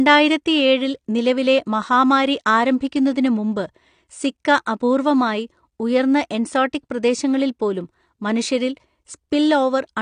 രണ്ടായിരത്തിയേഴില്‍ നിലവിലെ മഹാമാരി ആരംഭിക്കുന്നതിന് മുമ്പ്, സിക്ക അപൂർവ്വമായി, ഉയർന്ന എൻസോട്ടിക് പ്രദേശങ്ങളിൽ പോലും, മനുഷ്യരിൽ 'സ്പിൽഓവർ'